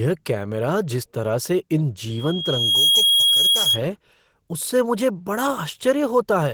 यह कैमरा जिस तरह से इन जीवंत रंगों को पकड़ता है उससे मुझे बड़ा आश्चर्य होता है!